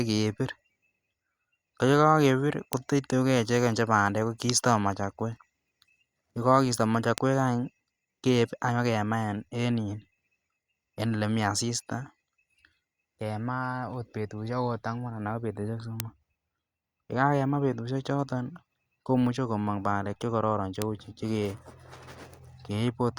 kebir ko yegokebir ko teyteugee ichegen che bandek kisto machakwek. Ye kokisto machakwek any ii keib ak nyokemaa en elemii asista. Kemaa ot betushek angwan ana ko betushek somok. Ye kakemaa betushek choton komoche komong bandek che kororon che uu chu keib chegeibe ot